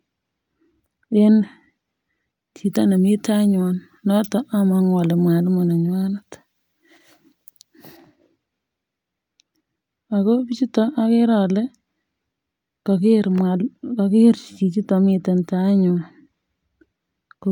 en Chito nemiten taiywan noton amangu bale Mwalimu nenywanet ? Ako bichuto ko akeree ale Kager chichiton miten tai nywan